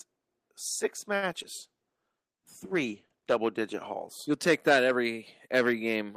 six matches, three double digit hauls. You'll take that every every game